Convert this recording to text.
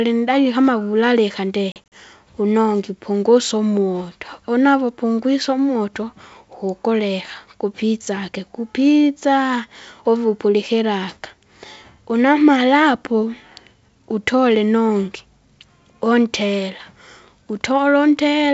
likuvindali kama vulalika ndee unongi upunguse umoto. Unavo upungwise umoto, ukukoleka, gupitsake kupiitsa uvupulikilaka. Unamalapo, utole inongi, untela, utole untela,